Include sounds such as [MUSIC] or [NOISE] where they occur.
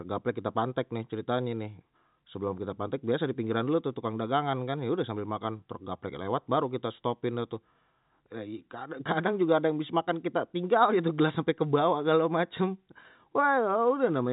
gaplek kita pantek nih ceritanye nih. Sebelum kita pantek biasa di pinggiran dulu tuh tukang dagangan kan ya udah sambil makan truk gaplek lewat baru kita stop-in dah tu, [HESITATION] kadang-kadang ada yang habis makan kita tinggalin tuh gelas sampai ke bawa segala macem, [UNINTELLIGIBLE] namanye